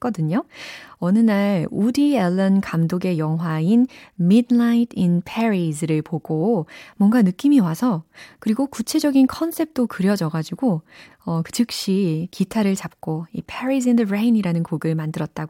했거든요. 어느 날, 우디 앨런 감독의 영화인 Midnight in Paris를 보고 뭔가 느낌이 와서, 그리고 구체적인 컨셉도 그려져가지고, 어, 그 즉시 기타를 잡고 이 Paris in the Rain이라는 곡을 만들었다고